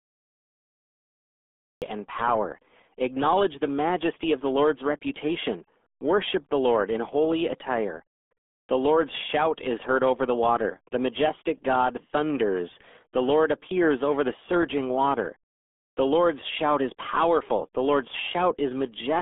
and power. Acknowledge the majesty of the Lord's reputation. Worship the Lord in holy attire. The Lord's shout is heard over the water. The majestic God thunders. The Lord appears over the surging water. The Lord's shout is powerful. The Lord's shout is majestic.